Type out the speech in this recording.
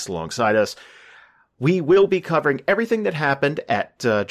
alongside us we will be covering everything that happened at uh,